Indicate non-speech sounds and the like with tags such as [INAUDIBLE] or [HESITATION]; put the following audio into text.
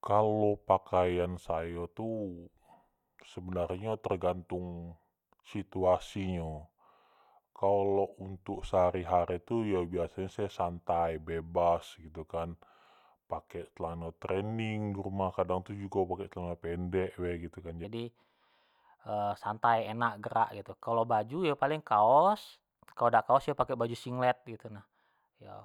Kalo pakaian sayo tu sebenarnyo tergantung situasi nyo, kalo untuk sehari-hari tu yo sayo biasonyo tu santai, bebas gitu kan pake celano trening di rumah, kadang tu jugo pake celano pendek be tu kan, jadi [HESITATION] santai, enak gerak gitu, kalo baju yo paling kaos, kalo dak kaos yo pake baju singlet tu nah, yo